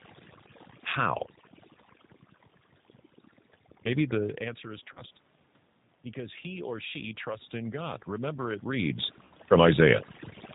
how? Maybe the answer is trust, because he or she trusts in God. Remember, it reads from Isaiah